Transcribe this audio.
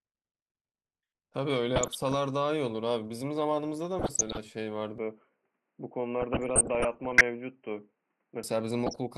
Tabii öyle yapsalar daha iyi olur abi. Bizim zamanımızda da mesela şey vardı. Bu konularda biraz dayatma mevcuttu. Mesela bizim okul